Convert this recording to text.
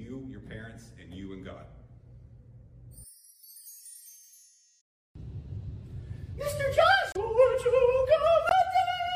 you, your parents, and you and God. Mr. Josh, for Joke